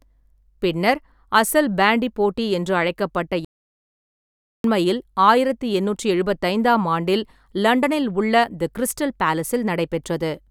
பின்னர் "அசல் பேண்டி போட்டி" என்று அழைக்கப்பட்ட உண்மையில் ஆயிரத்து எண்ணூற்று எழுபத்தைந்தாம் ஆண்டில் லண்டனில் உள்ள தி கிரிஸ்டல் பேலஸில் நடைபெற்றது.